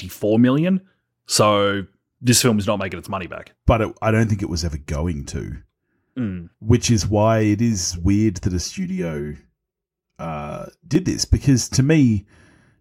24 million. So this film is not making its money back. But it, I don't think it was ever going to, mm. which is why it is weird that a studio uh, did this. Because to me,